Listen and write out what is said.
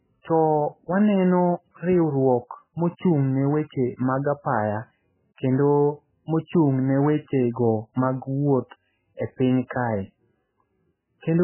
to waneno riwruok mochung' ne weche go mag apaya kendo mochung' ne wechego ma wuoth e piny kae.